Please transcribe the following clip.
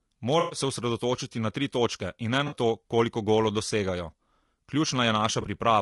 Morajo se osredotočiti na tri točke in ne to, koliko golov dosegajo: "Ključna je naša priprava.